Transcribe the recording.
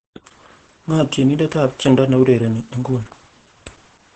ng'o tienindet ab tiendo neiurereni inguni